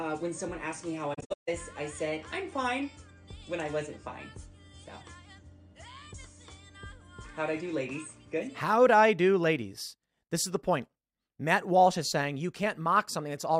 uh, when someone asked me how I was, I said, I'm fine, when I wasn't fine. So, how'd I do, ladies? Good? How'd I do, ladies? This is the point. Matt Walsh is saying you can't mock something that's